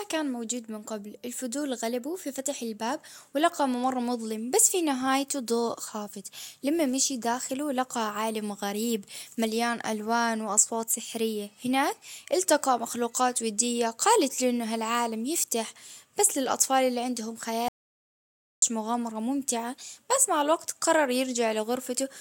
كان موجود من قبل، الفضول غلبه في فتح الباب، ولقى ممر مظلم بس في نهايته ضوء خافت، لما مشي داخل ولقى عالم غريب مليان ألوان وأصوات سحرية، هناك التقى مخلوقات ودية قالت له إن هالعالم يفتح بس للأطفال اللي عندهم خيال مغامرة ممتعة، بس قرر يرجع لغرفته